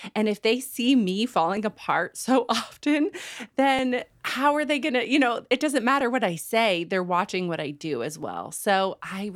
and if they see me falling apart so often then how are they going to, you know, it doesn't matter what I say, they're watching what I do as well. So I